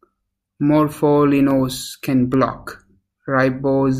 Morpholinos can block ribozyme